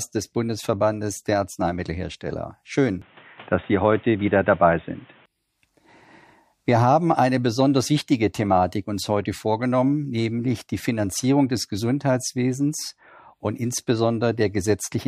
des Bundesverbandes der Arzneimittelhersteller. Schön, dass Sie heute wieder dabei sind. Wir haben eine besonders wichtige Thematik uns heute vorgenommen, nämlich die Finanzierung des Gesundheitswesens und insbesondere der gesetzlichen